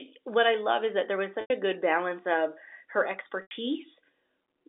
what I love is that there was such a good balance of her expertise